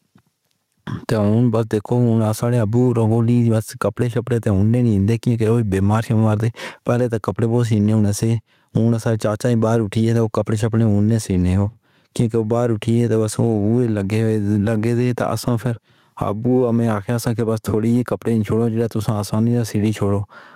بس ݙیکھو ابّو رنگولی دے بس کپڑے شپڑے تے ہونڈے نئیں کین٘دی "بیما بیما"۔ پہلے کپڑے سین٘ے نہ سین٘ے چاچا ہی باہر اُٹھیے تاں کپڑے شپڑے اوہناں سین٘ے ہی باہر اُٹھیے تاں بس اوہ لڳے ہوئے لڳے ہن۔ آساں پھر ابّو آکھا سی کہ بس تھوڑی ہی کپڑے چھوڑو آسانی نال چھوڑو